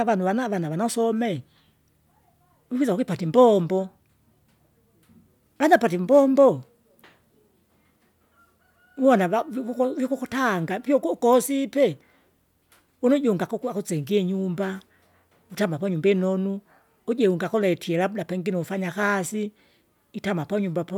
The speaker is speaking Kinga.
avanu vana vana vanasome, vikwisa wipata imbombo, laza pate imbombo! uwina va vikukwa vikukutanga, vyiuko ukosipe, unu ujungi akuku akusengie inyumba, kutama panyumba inonu ujungi akuletie labda pengine umfanya kazi, itama ponyumba